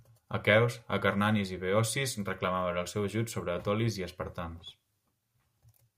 Aqueus, acarnanis i beocis reclamaven el seu ajut contra els etolis i espartans.